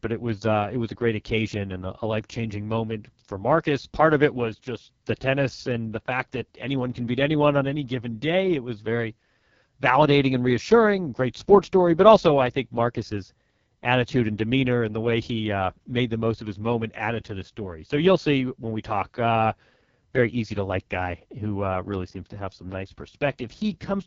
But it was uh, it was a great occasion and a, a life changing moment for Marcus. Part of it was just the tennis and the fact that anyone can beat anyone on any given day. It was very validating and reassuring. Great sports story, but also I think Marcus's attitude and demeanor and the way he uh, made the most of his moment added to the story. So you'll see when we talk. Uh, very easy to like guy who uh, really seems to have some nice perspective. He comes